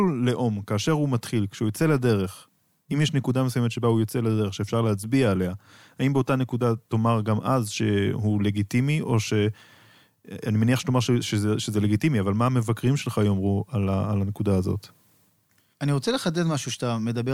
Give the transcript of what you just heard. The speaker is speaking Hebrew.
לאום, כאשר הוא מתחיל, כשהוא יוצא לדרך, אם יש נקודה מסוימת שבה הוא יוצא לדרך שאפשר להצביע עליה, האם באותה נקודה תאמר גם אז שהוא לגיטימי, או ש... אני מניח שתאמר שזה, שזה, שזה לגיטימי, אבל מה המבקרים שלך יאמרו על, ה, על הנקודה הזאת? אני רוצה לחדד משהו שאתה מדבר